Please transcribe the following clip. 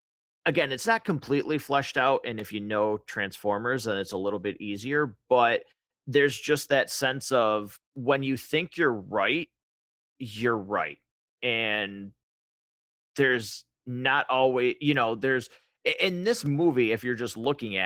again, it's not completely fleshed out. And if you know Transformers, then it's a little bit easier. But there's just that sense of when you think you're right, you're right. And there's not always, you know, there's in this movie, if you're just looking